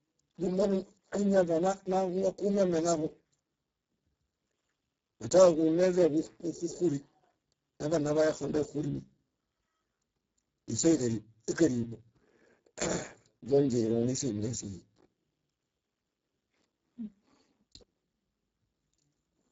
źimanu añaźanangoku miame narũ mata kuneźe kúxuxuri naḃanenaḃaye exondo éxurimi: źíse- káriḃo, źoniźirũ nisine síhi.